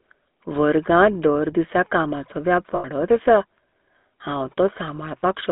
वर्गांत दर दिसा कामाचो व्याप वाडत आसा, हांव तो सांबाळपाक